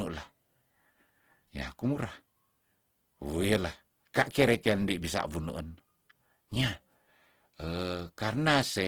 nula nyaku murah owelah kake reken ndi bisa wunuen nyah karna se